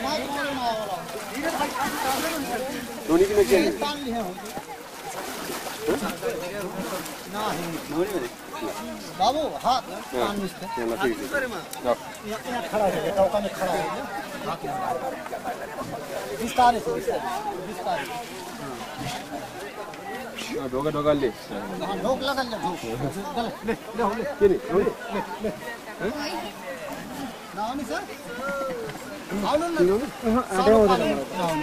बाबू हाथ कान में से यहाँ खड़ा हो गया टोका में खड़ा हो गया हाथ में विस्तार से विस्तार ढोका ढोका ले ढोक लगाले ढोक ले ले ले के नि ले ले नानी सर आउनु न आउनु